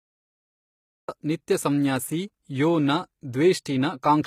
ನಿತ್ಯಸಂನ್ಯಾಸೀ ಯೋ ನ ದ್ವೇಷ್ಟಿ ನ